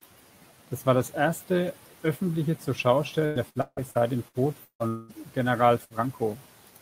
Das war das erste öffentliche Zurschaustellen der Flagge seit dem Tod von General Franco.